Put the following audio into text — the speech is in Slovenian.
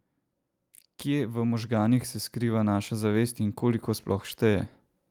Kje v možganih se skriva naša zavest in koliko sploh šteje?